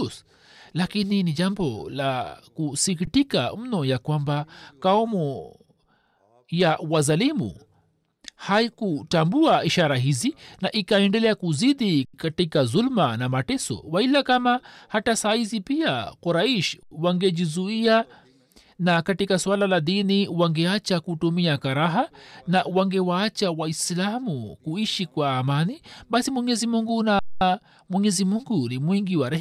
lakini ni jambo la kusikitika mno ya kwamba kaumu ya wazalimu haikutambua ishara hizi na ikaendelea kuzidi katika zulma na mateso waila kama hata saizi pia quraish wangejizuia na katika swala la dini wangeacha kutumia karaha na wangewaacha waislamu kuishi kwa amani basi mwenyezi mungu na mwenyezi mungu ni mwingi wa